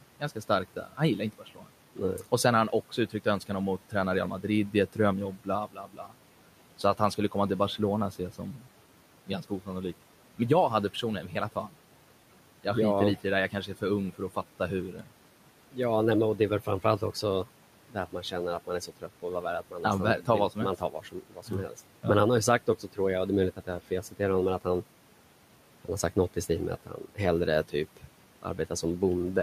ganska starkt, han gillar inte Barcelona. Nej. Och sen har han också uttryckt önskan om att träna Real Madrid, det är ett drömjobb, bla bla bla. Så att han skulle komma till Barcelona ser jag som ganska osannolikt. Men jag hade personligen velat ha honom. Jag skiter ja. lite i det där, jag kanske är för ung för att fatta hur. Ja, nej men och det är väl framförallt också det att man känner att man är så trött på att vara att man, nästan, ja, tar vad som man helst. tar vad som, vad som ja. helst. Men han har ju sagt också, tror jag, och det är möjligt att jag felciterar honom, men att han, han har sagt något i stil med att han hellre typ arbetar som bonde än